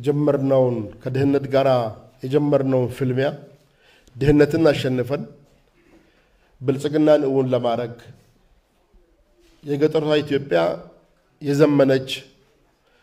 የጀመርነውን ከድህነት ጋር የጀመርነውን ፍልሚያ ድህነትን አሸንፈን ብልጽግናን እውን ለማድረግ የገጠሯ ኢትዮጵያ የዘመነች